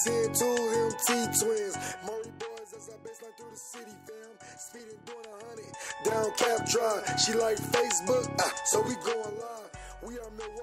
seeing two MT twins. Murray boys as I baseline through the city, fam. Speeding, doing a hundred, down cap Drive. She like Facebook, ah, so we going live. We are